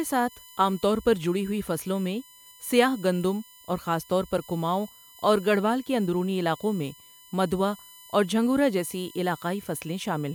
ساتھ عام طور پر جڑی ہوئی فصلوں میں سیاہ گندم اور خاص طور پر کماؤں اور گڑھوال کے اندرونی علاقوں میں مدوا اور جھنگورا جیسی علاقائی فصلیں شامل